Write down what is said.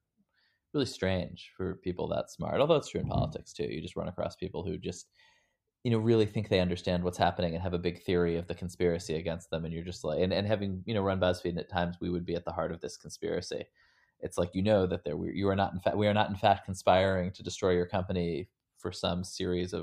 really strange for people that smart. Although it's true in mm-hmm. politics too. You just run across people who just, you know, really think they understand what's happening and have a big theory of the conspiracy against them. And you're just like, and, and having, you know, run BuzzFeed and at times we would be at the heart of this conspiracy. It's like, you know, that there, we, you are not in fact, we are not in fact conspiring to destroy your company for some series of